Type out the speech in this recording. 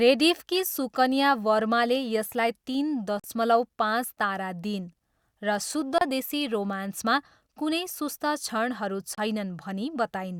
रेडिफकी सुकन्या वर्माले यसलाई तिन दशमलव पाँच तारा दिइन् र शुद्ध देशी रोमान्समा कुनै सुस्त क्षणहरू छैनन् भनी बताइन्।